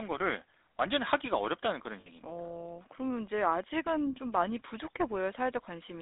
거를 완전히 하기가 어렵다는 그런 얘기입니다. 어, 그러면 이제 아직은 좀 많이 부족해 보여요 사회적 관심이.